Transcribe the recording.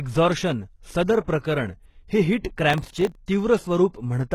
एक्झॉर्शन सदर प्रकरण हे हीट क्रॅम्प्सचे तीव्र स्वरूप म्हणता